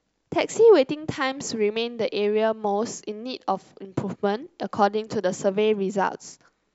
taxi waiting times remained the area most in need of improvement according to the survey results